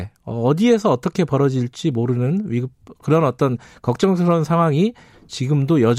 어디에서 어떻게 벌어질지 모르는 위급 그런 어떤 걱정스러운 상황이 지금도